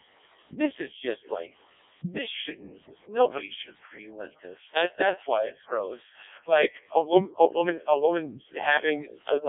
this is just like this shouldn't nobody should have greenlit this. That that's why it's gross. Like a woman, a woman, a woman having a,